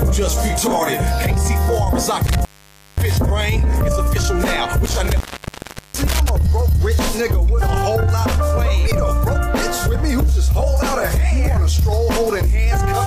just retarded. Can't see far as I can brain is official now. Wish a broke rich nigga with a whole lot of flame. Need a broke bitch with me who just hold out a hand. You want a stroll holding hands,